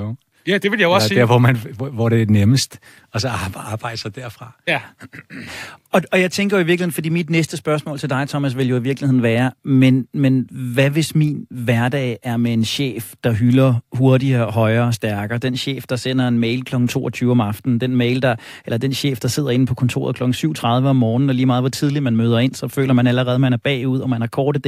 Ja, det vil jeg også ja, sige. Der, hvor, man, hvor, hvor det er nemmest, og så altså arbejde sig derfra. Ja. Og, og jeg tænker jo i virkeligheden, fordi mit næste spørgsmål til dig, Thomas, vil jo i virkeligheden være, men, men hvad hvis min hverdag er med en chef, der hylder hurtigere, højere og stærkere? Den chef, der sender en mail kl. 22 om aftenen, den mail, der, eller den chef, der sidder inde på kontoret kl. 7.30 om morgenen, og lige meget hvor tidligt man møder ind, så føler man allerede, man er bagud, og man har korte